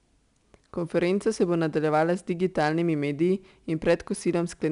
Konferenca se bo nadaljevala z digitalnimi mediji in pred kosilom